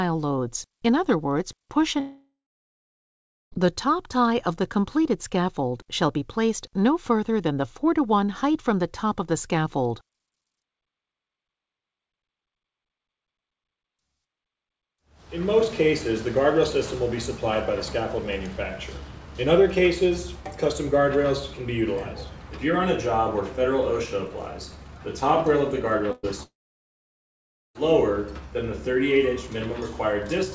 loads, in other words, push and The top tie of the completed scaffold shall be placed no further than the 4 to 1 height from the top of the scaffold. In most cases, the guardrail system will be supplied by the scaffold manufacturer. In other cases, custom guardrails can be utilized. If you're on a job where federal OSHA applies, the top rail of the guardrail system lower than the 38 inch minimum required